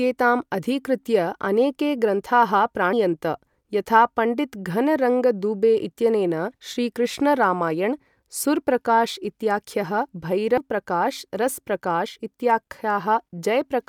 इत्येताम् अधिकृत्य अनेके ग्रन्थाः प्राणीयन्त, यथा पं. घन् रङ्ग् दूबे इत्यनेन श्री कृष्ण् रामायण्, सुर्प्रकाश् इत्याख्यः, भैरव्, प्रकाश्, रस्प्रकाश् इत्याखाः जय्